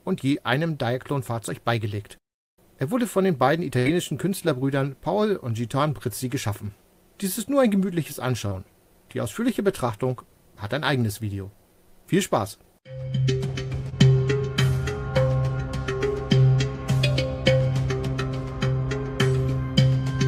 und je einem Diaclone Fahrzeug beigelegt. Er wurde von den beiden italienischen Künstlerbrüdern Paul und Gitan Brizzi geschaffen. Dies ist nur ein gemütliches Anschauen. Die ausführliche Betrachtung hat ein eigenes Video. Viel Spaß!